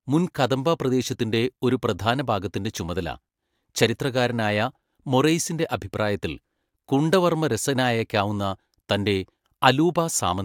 മുൻ കദംബ പ്രദേശത്തിൻ്റെ ഒരു പ്രധാനഭാഗത്തിൻ്റെ ചുമതല, ചരിത്രകാരനായ മൊറെയ്സിൻ്റെ അഭിപ്രായത്തിൽ കുണ്ടവർമ്മരസനായേക്കാവുന്ന, തൻ്റെ അലൂപാസാമന്തനെ